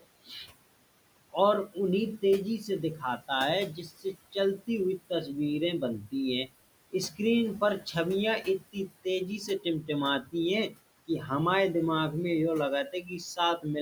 और उन्ही तेजी से दिखाता है। जिससे चलती हूई तस्वीरे बनती है स्क्रीन पर छबिया इतनी तेजी से टिमटिमाती है। कि हमराय दिमाग में यो लागत है कि साथ